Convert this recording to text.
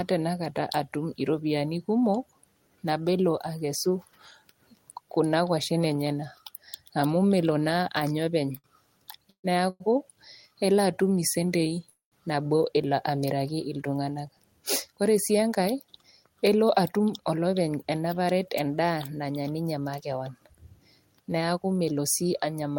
tenakata atum iropiani kumok, nabo elo aakesu Kuna kwashen enyena, amu melo naa Anya openy. Neaku elo atum isentei naalo aamiraki iltung'ana. Ore sii enkai, elo atum olopeny ena paret endaa nanya ninye makewan , neaku melo sii anyamalu